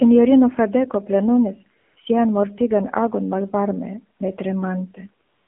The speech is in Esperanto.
Sinjorino Fradeko plenumis sian mortigan agon malvarme, ne tremante.